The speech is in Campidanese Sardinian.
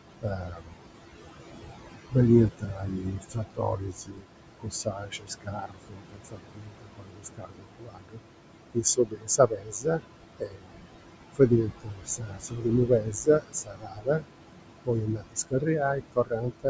a beniant is tratoris cun s'axia, is carrus poita inzaras beniant 'ncora cun is carrus e a cuaddu, in sa pesa e fadiant sa primu pesa, sa tara, poi andant a scarriai, torrant